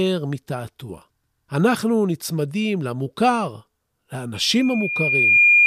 מתעתוע. אנחנו נצמדים למוכר, לאנשים המוכרים,